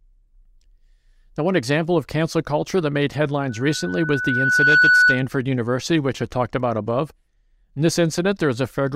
Now, one example of cancel culture that made headlines recently was the incident at Stanford University, which I talked about above. In this incident, there was a federal